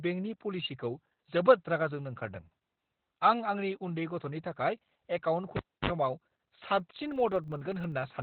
बेंकनि पलिसिखौ जोबोद रागा जोंनो ओंखारदों। आं आंनि उन्दै गथ'नि थाखाय एकाउन्ट समाव साबसिन मदद मोनगोन होन्ना